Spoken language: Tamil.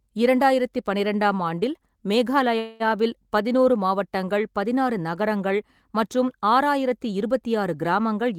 இரண்டாயிரத்து பன்னிரெண்டாம் ஆண்டில், மேகாலயாவில் பதினோரு மாவட்டங்கள், பதினாறு நகரங்கள் மற்றும் ஆறாயிரத்தி இருபத்தி ஆறு கிராமங்கள்